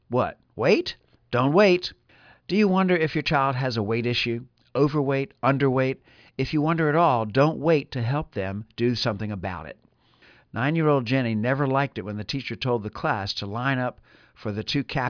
What? Weight? Don't wait. Do you wonder if your child has a weight issue? Overweight? Underweight? If you wonder at all, don't wait to help them do something about it. Nine year old Jenny never liked it when the teacher told the class to line up for the two captains